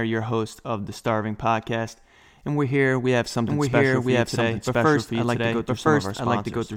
your host of the Starving Podcast, and we're here. We have something special for you today. But first, I'd like to go through some of our sponsors.